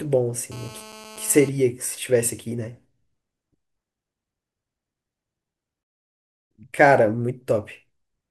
bom, assim, né? Que, que seria se estivesse aqui, né? Cara, muito top.